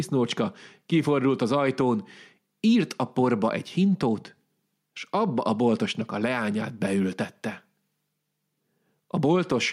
szőrdisznócska kifordult az ajtón, írt a porba egy hintót, és abba a boltosnak a leányát beültette. A boltos